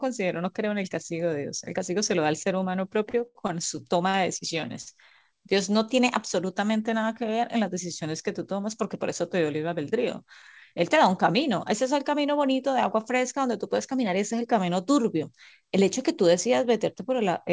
considero, no creo en el castigo de Dios. El castigo se lo da al ser humano propio con su toma de decisiones. Dios no tiene absolutamente nada que ver en las decisiones que tú tomas porque por eso te dio libre albedrío. Él te da un camino. Ese es el camino bonito de agua fresca donde tú puedes caminar y ese es el camino turbio. El hecho que tú decidas meterte por el,